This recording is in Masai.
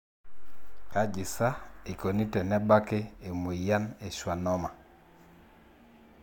kaji saa eikoni tenebaki emoyian e schwannoma?